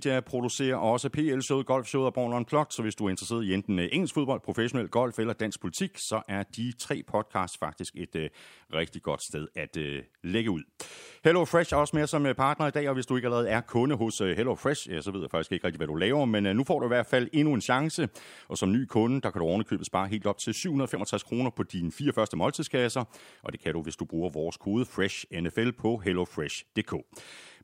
Media producerer også PL Søde Golf Showet og Born Plot, så hvis du er interesseret i enten øh, engelsk fodbold, professionel golf eller dansk politik, så er de tre podcasts faktisk et øh, rigtig godt sted at øh, lægge ud. Hello Fresh er også med som øh, partner i dag, og hvis du ikke allerede er kunde hos øh, Hello Fresh, ja, så ved jeg faktisk ikke rigtig, hvad du laver, men øh, nu får du i hvert fald endnu en chance, og som ny kunde, der kan du købe spare helt op til 765 kroner på dine fire første måltidskasser, og det kan du, hvis du bruger vores kode FRESHNFL på hellofresh.dk.